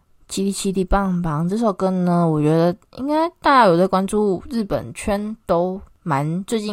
七七七七棒棒这首歌呢，我觉得应该大家有在关注日本圈，都蛮最近